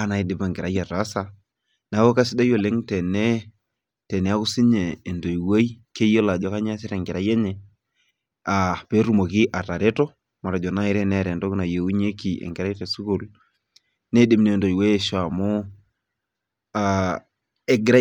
naidipa enkerai ataasa. nesku kisidai oleng teneeku sii ninye entoiwuoi keyiolo ajo kainyioo eesita enkerai enye.aa peetumoki atareto. matejo naaji teenata entoki nayieunyeki enkerai te sukuul, neidim naa entoiwuoi aishoo amu egira